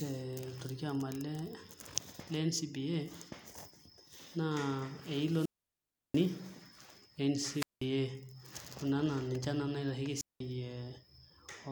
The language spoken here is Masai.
tee torkioma lee le NCBA naa eilo e NCBA kuna naa ninche naa naitasheki ee